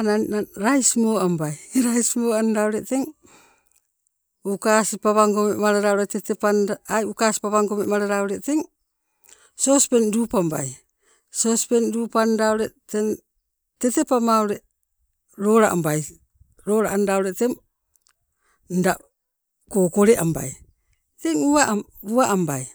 ninang lais moambai, lais moanda ule teng ukawas pawango memalala tetepanda ai ukawas pawango memalala ule teng sospeng lupabai, sospeng lupanda ule teng tetepama ule lola ambai, lola anda ule teng nda ko kole ambai teng uwa ambai.